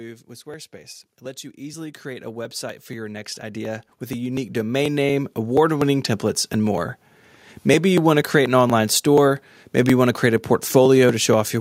move with Squarespace. It lets you easily create a website for your next idea with a unique domain name, award winning templates, and more. Maybe you want to create an online store. Maybe you want to create a portfolio to show off your